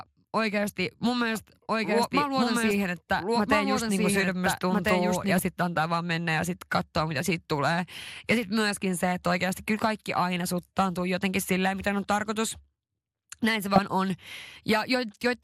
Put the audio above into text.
oikeasti mun mielestä mä luotan siihen, että mä teen just niin kuin sydämessä tuntuu ja sitten antaa vaan mennä ja sitten katsoa, mitä siitä tulee. Ja sitten myöskin se, että oikeasti kyllä kaikki aina suttaantuu jotenkin silleen, mitä on tarkoitus. Näin se vaan on. Ja jo,